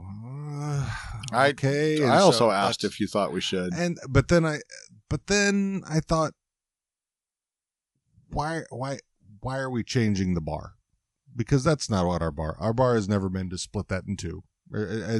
uh, I, okay. I, I also so asked if you thought we should. And, but then I, but then I thought, why, why, why are we changing the bar? Because that's not what our bar, our bar has never been to split that in two. It's,